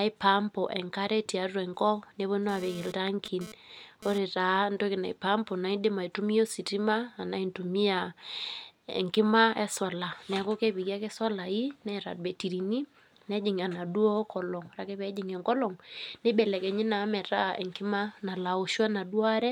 naipampu enkare tiatua enkop neponu apik iltankin ,ore tee entoki naipampu naa indim aitumia ositima ashu enkima esola ,neeku kepiki ake enaduo sola neeta irbetirini nejing enaduo kolong. Ore ake pee ejing enkolong neibelekenye naa metaa enkima nalo aoshu enaduo are